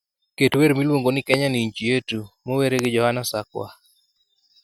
Ket wer miluongi ni kenya ni nchi yetu mower gi johana sakwa